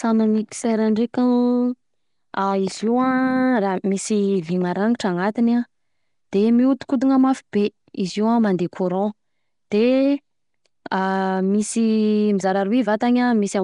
mixeur ndreka an, izy io an misy vy marangitra anatiny an: de mihidikodina mafy be izy io an, mandeha courant, de an misy mizara roy vatany de misy